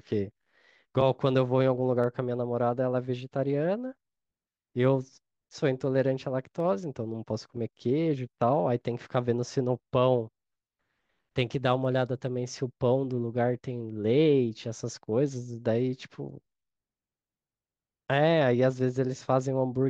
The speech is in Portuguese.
Porque Igual quando eu vou em algum lugar com a minha namorada, ela é vegetariana, eu sou intolerante à lactose, então não posso comer queijo e tal. Aí tem que ficar vendo se no pão, tem que dar uma olhada também se o pão do lugar tem leite, essas coisas. Daí, tipo, é, aí às vezes eles fazem um hambúrguer